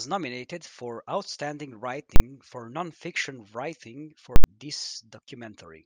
nominated for outstanding writing for non-fiction writing for this documentary.